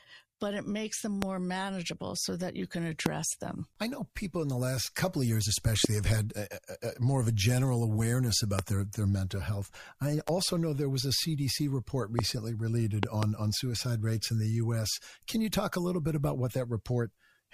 but it makes them more manageable so that you can address them. I know people in the last couple of years, especially, have had a, a, a more of a general awareness about their, their mental health. I also know there was a CDC report recently related on, on suicide rates in the U.S. Can you talk a little bit about what that report